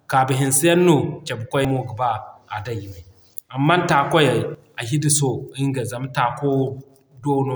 Kaabe hinse yaŋ no Cabu kwayey mo ga b'a a dayyan. Amman Taa kwayey taa ko doo noo